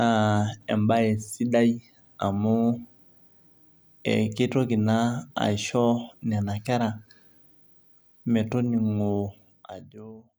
na embae sidai amu kitoki na aisho nona kera metoningo ajo